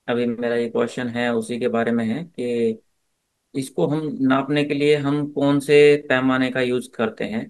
अभी मेरा ये क्वेश्चन है उसी के बारे में है कि इसको हम नापने के लिए हम कौन से पैमाने का यूज करते